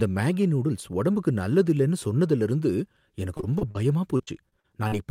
Maggi noodles உடம்புக்கு நல்லதில்லனு சொன்னதுல இருந்து எனக்கு ரொம்ப பயமா போச்சு, நான்